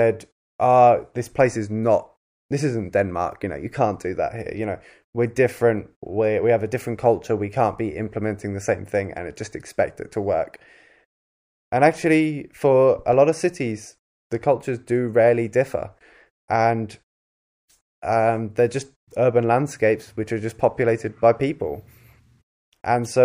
said Ah, this place is not, this isn't Denmark, you know, you can't do that here, you know, we're different, we we have a different culture, we can't be implementing the same thing and just expect it to work. And actually, for a lot of cities, the cultures do rarely differ. And um, they're just urban landscapes which are just populated by people. And so